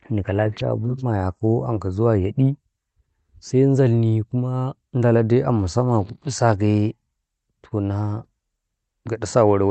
ini ka lafiya bay, ma ya kau ko anka zuwa yaɗi, sai zall'ni kuma da la dai amma sama gub-dusaka yee, toh na gaɗan tasi a war